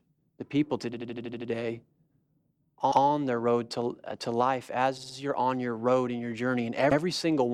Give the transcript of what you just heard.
the people today on their road to, uh, to life as you're on your road in your journey. And every single